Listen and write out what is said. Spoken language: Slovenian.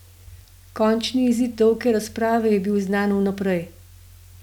Končni izid dolge razprave je bil znan vnaprej.